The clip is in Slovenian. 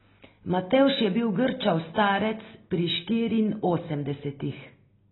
Matevž je bil grčav starec pri štiriinosemdesetih.